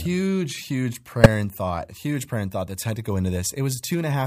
Huge, huge prayer and thought, huge prayer and thought that's had to go into this. It was two and a half